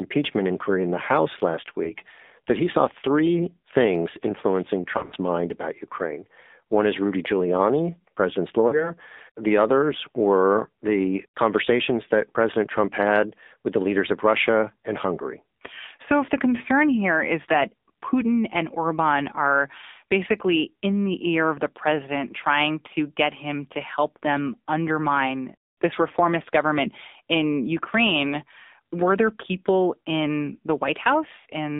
impeachment inquiry in the House last week that he saw three things influencing Trump's mind about Ukraine. One is Rudy Giuliani, president's lawyer. The others were the conversations that President Trump had with the leaders of Russia and Hungary. So, if the concern here is that Putin and Orban are basically in the ear of the president, trying to get him to help them undermine this reformist government in Ukraine, were there people in the White House, in